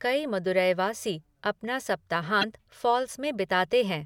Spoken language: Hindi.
कई मदुरैवासी अपना सप्ताहांत फॉल्स में बिताते हैं।